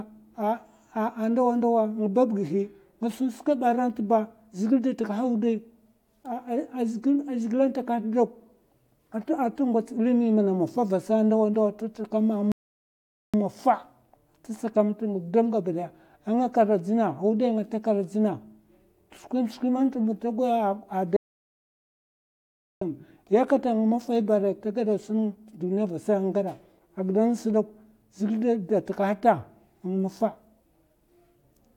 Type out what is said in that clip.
a ndawa ndawa gudam ba, ta sun skwaba aranta ba. Zhigile da takahata a ta ngots ilimi man maffa avasa a wuday. ata tsaka ma a ma maffa a wudaynga ata karajina zhigile atakahata aranta. a zhigile a takaha ndawa ndawa ata tokwa a maffa, ata takaha nga gaba daya, skway me skway me ata gede te duniya se kam zhigile da takahata a maffa skwi guda man ta gede te duniya yakamata a mafay ba aray tasun nga te duniya avasa, agiɓe ngasa ɓok zhigile da takahata anga maffa.